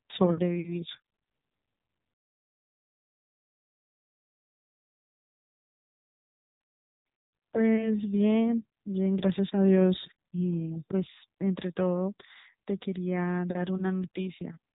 sobrevivir. Pues bien, bien, gracias a Dios. Y pues entre todo, te quería dar una noticia.